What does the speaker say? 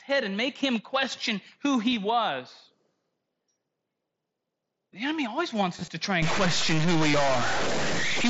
head and make him question who he was. The enemy always wants us to try and question who we are. He